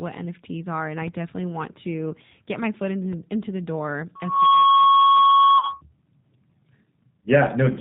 what NFTs are. And I definitely want to get my foot into, into the door as quickly as possible. Yeah, no,